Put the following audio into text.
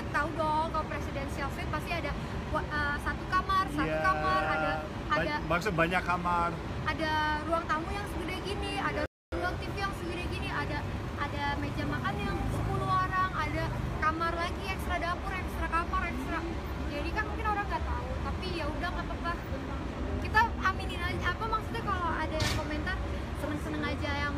tahu dong kalau presidential suite pasti ada uh, satu kamar satu yeah. kamar ada ada maksud banyak kamar ada ruang tamu yang segede gini ada iya. ruang TV yang segede gini ada ada meja makan yang 10 orang ada kamar lagi ekstra dapur ekstra kamar ekstra